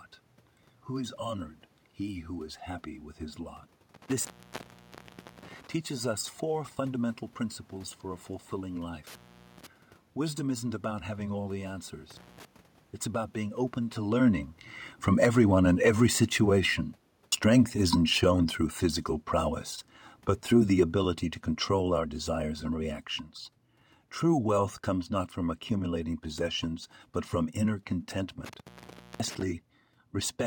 Who is honored? He who is happy with his lot. teaches us four fundamental principles for a fulfilling life. Wisdom isn't about having all the answers, it's about being open to learning from everyone and every situation. Strength isn't shown through physical prowess, but through the ability to control our desires and reactions. True wealth comes not from accumulating possessions, but from inner contentment. Lastly, respect